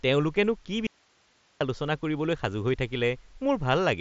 তেওঁলোকেনো কি আলোচনা কৰিবলৈ সাজু হৈ থাকিলে মোৰ ভাল লাগে